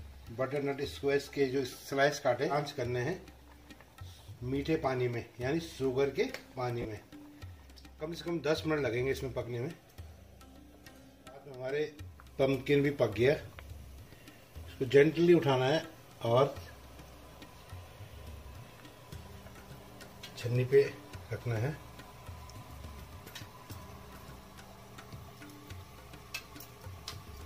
butter नट के जो slice काटे आंच करने हैं मीठे पानी में यानी शुगर के पानी में कम से कम दस मिनट लगेंगे इसमें पकने में बाद हमारे पम्पकिन भी पक गया इसको जेंटली उठाना है और छन्नी पे रखना है